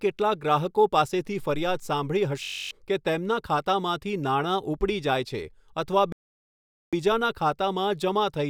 કેટલાક ગ્રાહકો પાસેથી ફરિયાદ સાંભળી હશે કે તેમના ખાતામાંથી નાણાં ઉપડી જાય છે અથવા બીજાના ખાતામાં જમા થઈ